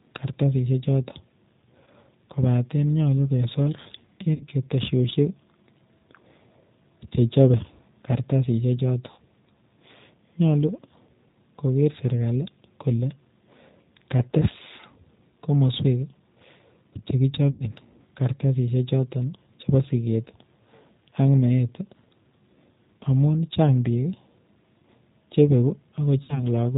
kartasisiechoton kobaten nyolu kesor en ketosiosyek Che chobe. Kartasisiechoton nyolu koker serkali kole kates komoswek Che kichoben kartasisiechoton chebo siget ak meet ak chang bik chebegu ak kochang lagok